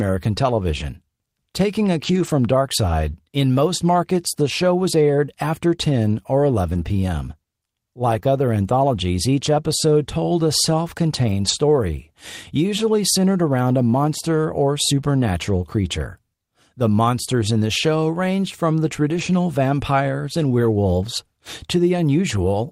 American television. Taking a cue from Darkside, in most markets the show was aired after 10 or 11 p.m. Like other anthologies, each episode told a self contained story, usually centered around a monster or supernatural creature. The monsters in the show ranged from the traditional vampires and werewolves to the unusual